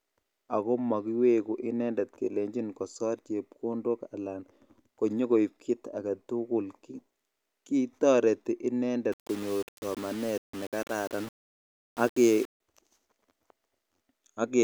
ak ko mokiweku inendet kelenchin kosor chepkondok alaan konyo koib kiit aketukul, kitoreti inendet konyor somanet nekararan ak